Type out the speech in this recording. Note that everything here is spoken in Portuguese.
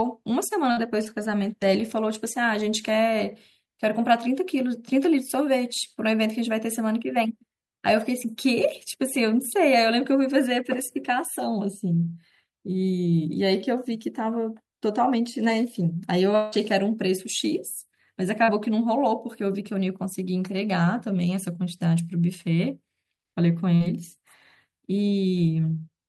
uma semana depois do casamento dela e falou, tipo assim, ah, a gente quer, quero comprar 30 quilos, 30 litros de sorvete para um evento que a gente vai ter semana que vem. Aí eu fiquei assim, quê? Tipo assim, eu não sei. Aí eu lembro que eu fui fazer a precificação, assim. E, e aí que eu vi que tava totalmente, né, enfim. Aí eu que era um preço X, mas acabou que não rolou, porque eu vi que eu não ia conseguir entregar também essa quantidade pro buffet. Falei com eles. E...